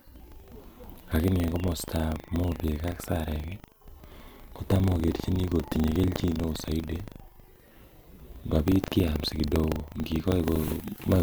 lakini en komastap mogek ak sarek ko tam akerchini kotinye kelchin saidi ngopit keam si kidogo ngikachi komaen